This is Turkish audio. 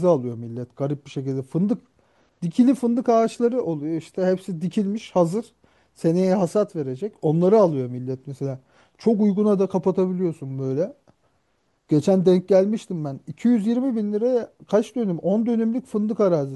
alıyor millet garip bir şekilde. Fındık dikili fındık ağaçları oluyor işte hepsi dikilmiş hazır. Seneye hasat verecek. Onları alıyor millet mesela. Çok uyguna da kapatabiliyorsun böyle. Geçen denk gelmiştim ben. 220 bin liraya kaç dönüm? 10 dönümlük fındık arazisi